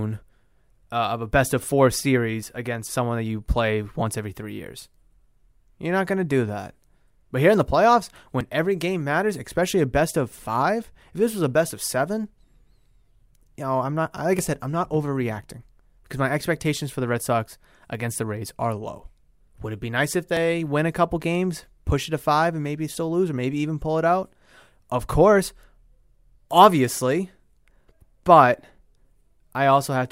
uh, of a best of four series against someone that you play once every three years. You're not going to do that. But here in the playoffs, when every game matters, especially a best of five, if this was a best of seven, you know, I'm not, like I said, I'm not overreacting because my expectations for the Red Sox against the Rays are low. Would it be nice if they win a couple games, push it to five, and maybe still lose, or maybe even pull it out? Of course, obviously, but I also have